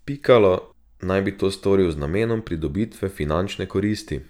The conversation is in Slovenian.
Pikalo naj bi to storil z namenom pridobitve finančne koristi.